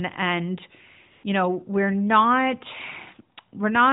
and you know we're not we're not